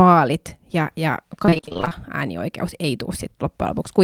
vaalit ja, ja kaikilla äänioikeus ei tule sit loppujen lopuksi